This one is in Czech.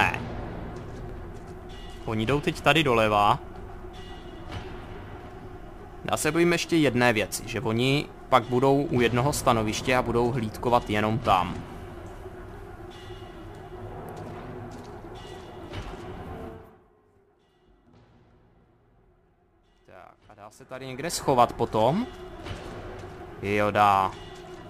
ne. Oni jdou teď tady doleva. Já se bojím ještě jedné věci, že oni pak budou u jednoho stanoviště a budou hlídkovat jenom tam. Tak, a dá se tady někde schovat potom? Jo, dá.